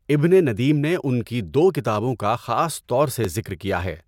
ابنِ ندیم نے ان کی دو کتابوں کا خاص طور سے ذکر کیا ہے۔